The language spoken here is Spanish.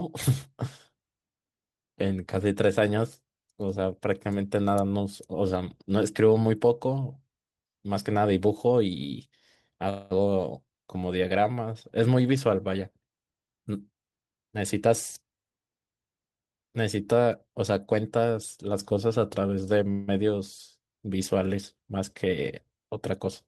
en casi tres años. O sea, prácticamente nada, no, us- o sea, no escribo muy poco más que nada dibujo y hago como diagramas. Es muy visual, vaya. N- Necesitas, necesita, o sea, cuentas las cosas a través de medios visuales más que otra cosa.